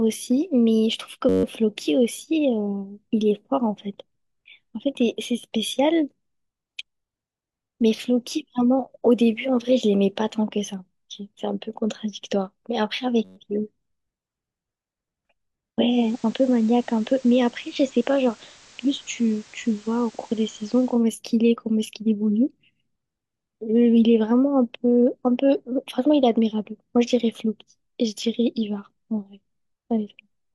aussi, mais je trouve que Floki aussi, euh, il est fort, en fait. En fait, et- c'est spécial, Mais Floki, vraiment, au début, en vrai, je l'aimais pas tant que ça. C'est c'est un peu contradictoire. Mais après, avec lui, ouais, un peu maniaque, un peu. Mais après, je sais pas, genre, plus tu, tu vois au cours des saisons comment est-ce qu'il est, comment est-ce qu'il évolue. Euh, il est vraiment un peu, un peu. Franchement, il est admirable. Moi, je dirais Floki. Et je dirais Ivar, en vrai. allez